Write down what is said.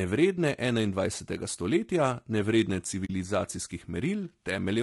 Nevredne enaindvajsetega stoletja, nevredne civilizacijskih meril, temeljev